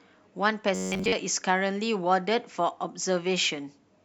one passenger is currently warded for observation